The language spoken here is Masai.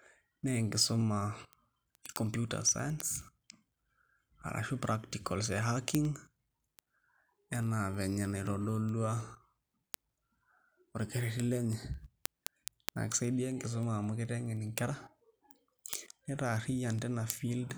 naa enkisuma e Computer Science ashu practicals e hacking enaa vile naitdolua orkerreri lenye naa kisaidia enkisuma amu kiteng'en nkera nitaarriyian tina field